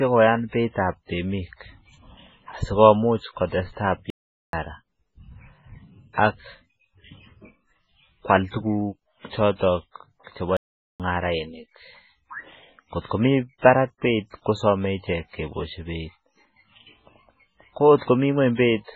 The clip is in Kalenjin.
koyan beitab temik, asikomuch kotestai biashara ak kwal tukuk chotok chebo chemungarainik, ngot komi barak beit kosome ichek kebosyi beit, ko ngot komi nguny beit